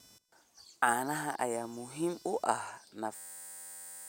Caanaha ayaa muhiim u ah